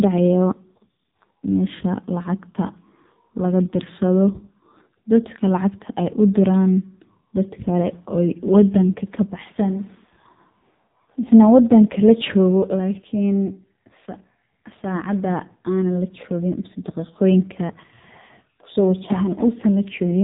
dhacaya meesha lacagta laga dirsado, dadka lacagta ay u diraan dadkale wadanka ka baxsan isla wadankana jooga lakini sa saacada aanan la joogin mise daqiiqooyinka ku soo wajahan uusan la joogin